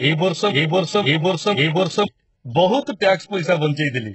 ବହୁତ ଟ୍ୟାକ୍ସ ପଇସା ବଞ୍ଚେଇ ଦେଲି ।